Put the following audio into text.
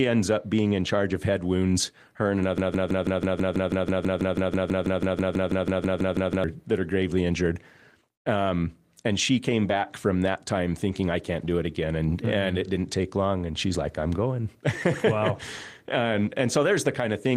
ends up being in charge of head wounds, her and another are that are gravely injured. Um, and she came back from that time thinking I can't do it again, and mm-hmm. and it didn't take long. And she's like, I'm going. wow. and and so there's the kind of thing